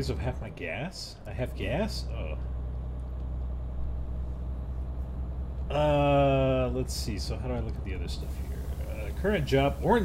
used up half my gas? I have gas? Oh. Uh, let's see. So how do I look at the other stuff here? Uh, current job,